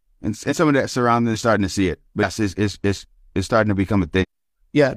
and some of the surrounding starting to see it. But yes, it's, it's it's it's starting to become a thing. Yeah,